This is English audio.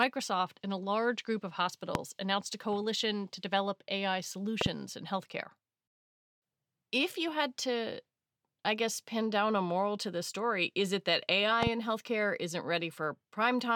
Microsoft and a large group of hospitals announced a coalition to develop AI solutions in healthcare. If you had to, I guess, pin down a moral to this story, is it that AI in healthcare isn't ready for prime